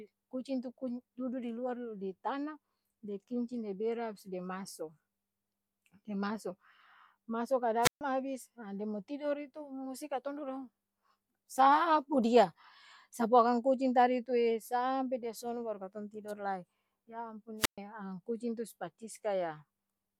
kucing tu dudu di luar du di tana, dia kincing, de bera abis tu dia maso, dia maso, maso ka dalam abis aa dia mo tidor itu musti katong dudu hmm saaapu dia sapu akang kucing tadi tu ee saampe dia sono baru katong tidor lai, ya ampun ee akang kucing tu su parcis kaya